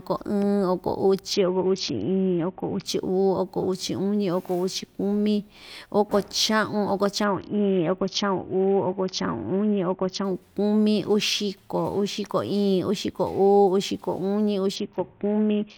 oko ɨɨn, oko uchi, oko uchi iin, oko uchi uu, oko uchi uñi, oko uchi kumi, oko cha'un, oko cha'un iin, oko cha'un uu, oko cha'un uñi, oko cha'un kumi, uxiko, uxiko iin, uxiko uu, uxiko uñi, uxiko kumi,